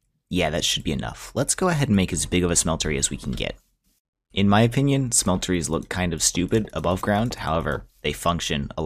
yeah, that should be enough. Let's go ahead and make as big of a smeltery as we can get. In my opinion, smelteries look kind of stupid above ground, however, they function a